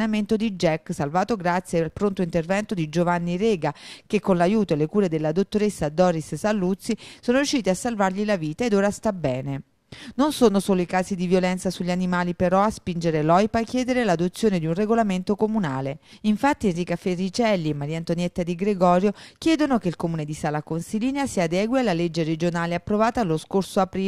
avvelenamento di Jack, salvato grazie al pronto intervento di Giovanni Rega, che con l'aiuto e le cure della dottoressa Doris Salluzzi sono riusciti a salvargli la vita ed ora sta bene. Non sono solo i casi di violenza sugli animali però a spingere l'OIPA a chiedere l'adozione di un regolamento comunale. Infatti Enrica Ferricelli e Maria Antonietta Di Gregorio chiedono che il comune di Sala Consiligna si adegui alla legge regionale approvata lo scorso aprile